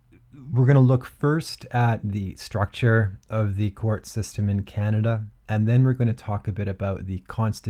we're going to look first at the structure of the court system in Canada, and then we're going to talk a bit about the